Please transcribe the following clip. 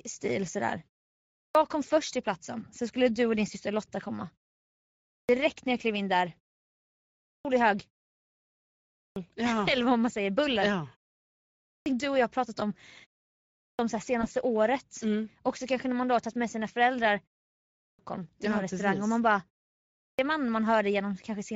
stil sådär. jag kom först till platsen, sen skulle du och din syster Lotta komma. Och direkt när jag klev in där otroligt hög ja. eller vad man säger, buller. Ja. någonting du och jag pratat om, om så senaste året. Mm. Också kanske när man då har tagit med sina föräldrar när Stockholm till ja, någon restaurang och man bara då man, man hör det genom kanske sin